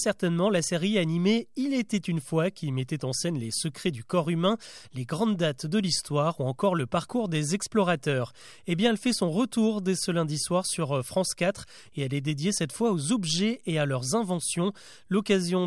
certainement la série animée Il était une fois qui mettait en scène les secrets du corps humain, les grandes dates de l'histoire ou encore le parcours des explorateurs. Eh bien, elle fait son retour dès ce lundi soir sur euh, France 4 et elle est dédiée cette fois aux objets et à leurs inventions. L'occasion